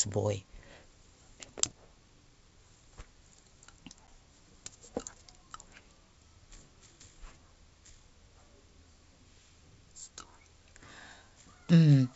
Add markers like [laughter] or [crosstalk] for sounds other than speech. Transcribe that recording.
hosboi. [noise] [hesitation]